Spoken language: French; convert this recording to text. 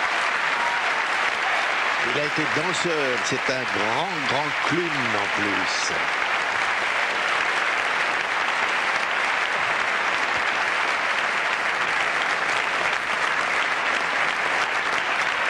Il a été danseur, c'est un grand, grand clown en plus.